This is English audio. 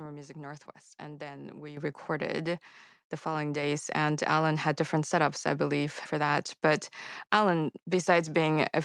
Music Northwest, and then we recorded the following days. And Alan had different setups, I believe, for that. But Alan, besides being a